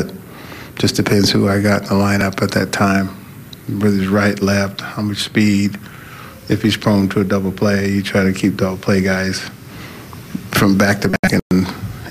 just depends who I got in the lineup at that time, whether he's right, left, how much speed. If he's prone to a double play, you try to keep double play guys from back to back in,